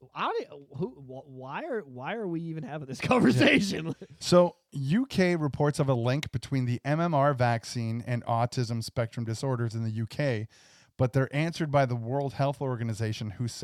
I uh, who why are why are we even having this conversation? Yeah. so UK reports of a link between the MMR vaccine and autism spectrum disorders in the UK, but they're answered by the World Health Organization, who say